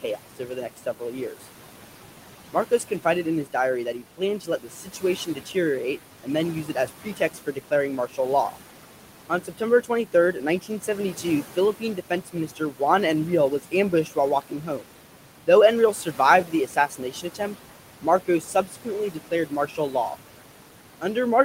chaos over the next several years. Marcos confided in his diary that he planned to let the situation deteriorate and then use it as pretext for declaring martial law. On September 23, 1972, Philippine Defense Minister Juan Enrile was ambushed while walking home. Though Enrile survived the assassination attempt, Marcos subsequently declared martial law. Under martial